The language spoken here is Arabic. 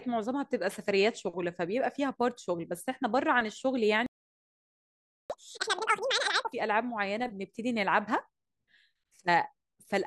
معظمها بتبقى سفريات شغل فبيبقى فيها بارت شغل بس احنا بره عن الشغل يعني احنا بنبقى واخدين معانا ألعاب وفي ألعاب معينة بنبتدي نلعبها ف...